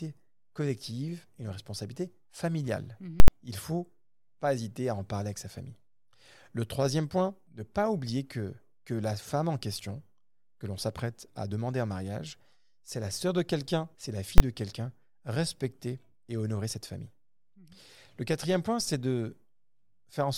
collective, une responsabilité familiale. Mm-hmm. Il faut pas hésiter à en parler avec sa famille. Le troisième point, ne pas oublier que que la femme en question, que l'on s'apprête à demander en mariage, c'est la sœur de quelqu'un, c'est la fille de quelqu'un, respecter et honorer cette famille. Mhm. Le quatrième point, c'est de faire en